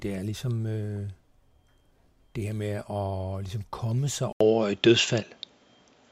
det er ligesom øh, det her med at ligesom komme sig over et dødsfald.